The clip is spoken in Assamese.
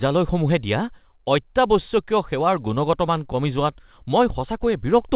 কাৰ্য্যালয়সমূহে দিয়া অত্যাৱশ্যকীয় সেৱাৰ গুণগত মান কমি যোৱাত মই সঁচাকৈয়ে বিৰক্ত